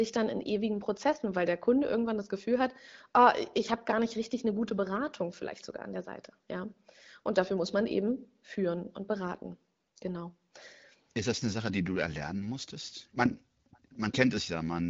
sich dann in ewigen Prozessen, weil der Kunde irgendwann das Gefühl hat, oh, ich habe gar nicht richtig eine gute Beratung vielleicht sogar an der Seite. Ja? Und dafür muss man eben führen und beraten. Genau. Ist das eine Sache, die du erlernen musstest? Man, man kennt es ja, man